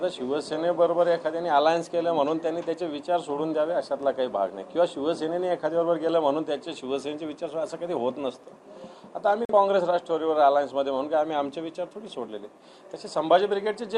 शिवसेनेबरोबर एखाद्याने अलायन्स केलं म्हणून त्यांनी त्याचे विचार सोडून द्यावे अशातला काही भाग नाही किंवा शिवसेनेने एखाद्याबरोबर गेलं म्हणून त्याचे शिवसेनेचे विचार असं कधी होत नसतं आता आम्ही काँग्रेस राष्ट्रवादीवर अलायन्समध्ये म्हणून की आम्ही आमचे विचार थोडी सोडलेले तसे संभाजी ब्रिगेडचे जे